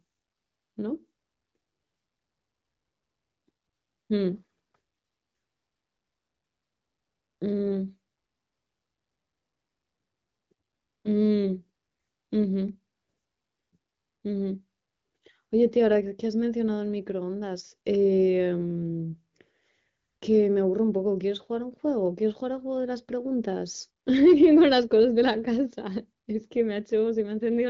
¿no? Mm, mm, mm, ujú, ujú. Oye, tío, ahora que has mencionado el microondas, eh, mm, que me aburro un poco. ¿Quieres jugar a un juego? ¿Quieres jugar al juego de las preguntas? Con las cosas de la casa. Es que me ha hecho, se me ha encendido